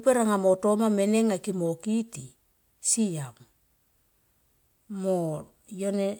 pek anga mo toma mene ngake mo kiti siam mo yo